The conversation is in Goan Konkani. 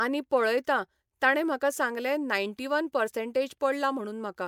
आनी पळयता ताणें म्हाका सांगलें नायण्टी वन पसंर्टेज पडला म्हणून म्हाका.